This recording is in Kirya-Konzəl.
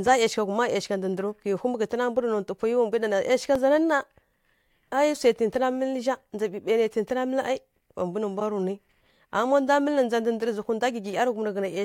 nda yaugha wu ma yaugha ndǝrǝw kǝ wum ghǝtǝn mbwa tǝ nu tǝ payi wǝ mbwa ɗa na yaugha zana nǝ na ai swa tǝntǝna mǝl nǝza hyǝ nǝ tǝntǝna mǝl i ma nda mǝl ndǝrǝ zǝyǝ nda mǝl gǝgiˈyatǝghum tǝ ghǝn